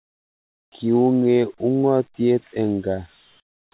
Kiuny'e ung'otiet eng kaa